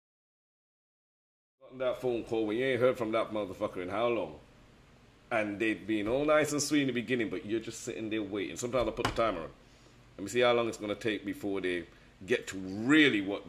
How many y'all have gotten that phone call when you ain't heard from that motherfucker in how long? And they have been all nice and sweet in the beginning, but you're just sitting there waiting. Sometimes I put the timer on. Let me see how long it's going to take before they get to really what